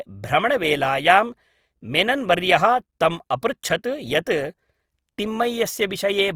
भ्रमणवेलायां, मेनन्वर्यः तम् अपृच्छत् यत् तिम्मय्यस्य विषये